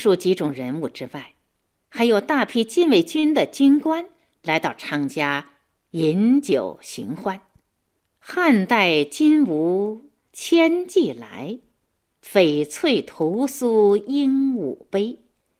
述几种人物之外，还有大批禁卫军的军官来到昌家饮酒寻欢。汉代金吾。千骑来，翡翠屠苏鹦鹉杯，